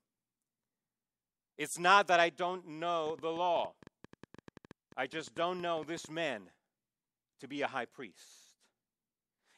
It's not that I don't know the law, I just don't know this man to be a high priest.